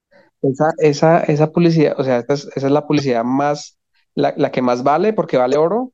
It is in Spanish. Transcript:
Esa, esa, esa publicidad, o sea, esta es- esa es la publicidad más, la, la que más vale porque vale oro